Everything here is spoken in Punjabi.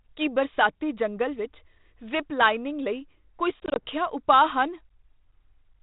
ਕੀ ਬਰਸਾਤੀ ਜੰਗਲ ਵਿੱਚ ਜ਼ਿਪ ਲਾਈਨਿੰਗ ਲਈ ਕੋਈ ਸੁਰੱਖਿਆ ਉਪਾਅ ਹਨ?